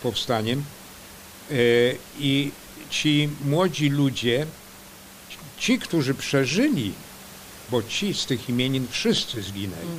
powstaniem. E, I ci młodzi ludzie, ci, którzy przeżyli, bo ci z tych imienin wszyscy zginęli,